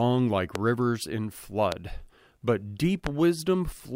along like rivers in flood but deep wisdom flows